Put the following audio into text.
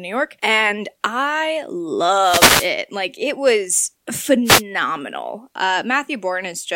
New York. And I loved it. Like, it was phenomenal. Uh, Matthew Bourne is